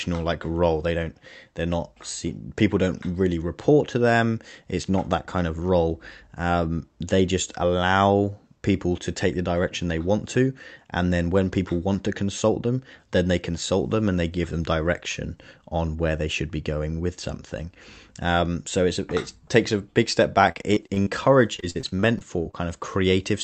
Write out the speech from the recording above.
like role. They don't. They're not. See, people don't really report to them. It's not that kind of role. Um, they just allow people to take the direction they want to, and then when people want to consult them, then they consult them and they give them direction on where they should be going with something. Um, so a, it takes a big step back. It encourages, it's meant for kind of creative